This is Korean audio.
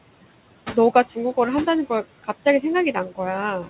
너가 중국어를 한다는 걸 갑자기 생각이 난 거야.